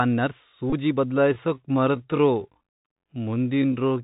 nurse ಸೂಜಿ ಬದ್ಲಾಯ್ಸೋಕ್ ಮರೆತ್ರು, ಮುಂದಿನ್